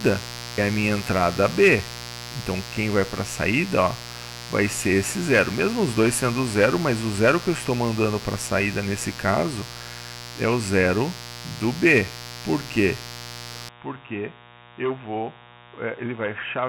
é a minha entrada B. Então quem vai para a saída ó, vai ser esse zero. Mesmo os dois sendo zero, mas o zero que eu estou mandando para a saída nesse caso é o zero do B. Por quê? Porque eu vou, é, ele vai